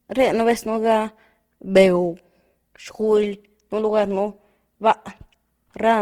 Ré nubéz nuga beu, xguuly, nú luguary nú baáhn, ran,